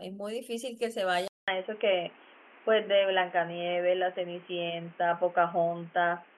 es muy difícil que se vayan a eso que, pues de Blancanieves, la Cenicienta, Pocahontas,